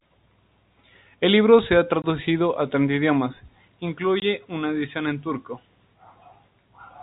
El libro se ha traducido a treinta idiomas, incluyendo una edición en turco.